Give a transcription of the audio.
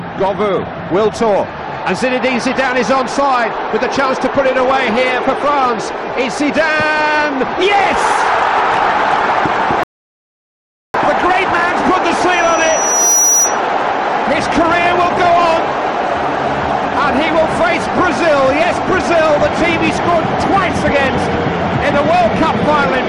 Govu, Wiltor, And Zinedine Zidane is onside with a chance to put it away here for France. It's Zidane! Yes! The great man's put the seal on it. His career will go on. And he will face Brazil. Yes, Brazil, the team he scored twice against in the World Cup final in